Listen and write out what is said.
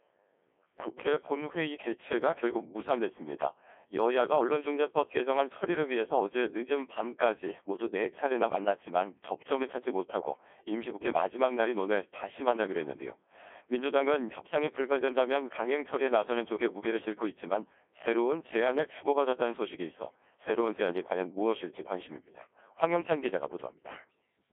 국회 본회의 개최가 결국 무산됐습니다. 여야가 언론중재법 개정안 처리를 위해서 어제 늦은 밤까지 모두 4차례나 만났지만 접점을 찾지 못하고 임시국회 마지막 날인 오늘 다시 만나기로 했는데요. 민주당은 협상이 불발된다면 강행 처리에 나서는 쪽에 무게를 싣고 있지만 새로운 제안을 주고받았다는 소식이 있어 새로운 제안이 과연 무엇일지 관심입니다. 황영찬 기자가 보도합니다.